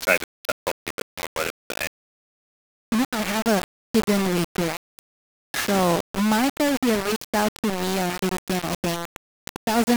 excited to talk to you a bit more about it today you know, I have a hidden regret. So Michael here reached out to me on LinkedIn, I think